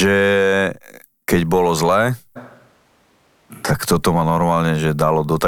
že keď bolo zlé, tak toto ma normálne, že dalo do